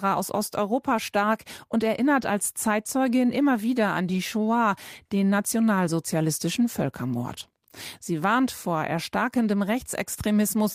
aus Osteuropa stark und erinnert als Zeitzeugin immer wieder an die Shoah, den nationalsozialistischen Völkermord. Sie warnt vor erstarkendem Rechtsextremismus,